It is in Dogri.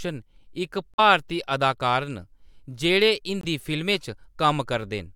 इक भारती अदाकार न जेह्‌‌ड़े हिंदी फिल्में च कम्म करदे न।